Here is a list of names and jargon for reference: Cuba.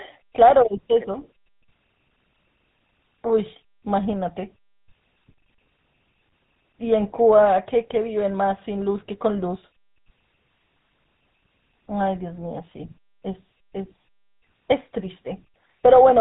Claro, es eso. Uy, imagínate. Y en Cuba, que, que viven más sin luz que con luz. Ay, Dios mío, sí. Es, es, es triste. Pero bueno,